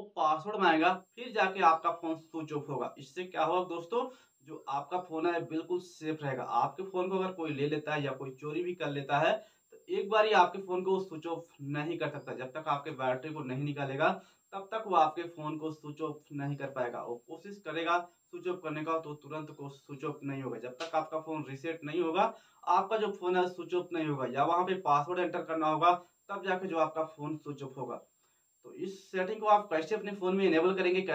password मांगेगा फिर जाके आपका फ़ोन स्विच ऑफ होगा इससे क्या होगा दोस्तों जो आपका फ़ोन है बिल्कुल सेफ रहेगा आपके फ़ोन को अगर कोई ले लेता है या कोई चोरी भी कर लेता है एक बार ही आपके फ़ोन को स्विच ऑफ नहीं कर सकता जब तक आपके बैटरी को नहीं निकालेगा तब तक वो आपके फ़ोन को स्विच ऑफ नहीं कर पाएगा वो कोशिश करेगा स्विच ऑफ करने का तो तुरंत को स्विच ऑफ नहीं होगा जब तक आपका फ़ोन रिसेट नहीं होगा आपका जो फ़ोन है स्विच ऑफ नहीं होगा या वहां पे पासवर्ड एंटर करना होगा तब जाके जो आपका फ़ोन स्विच ऑफ होगा तो इस सेटिंग को आप कैसे अपने फ़ोन में इनेबल करेंगे